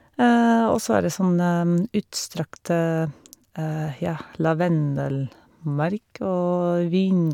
Og så er det sånne utstrakte, ja, lavendelmark og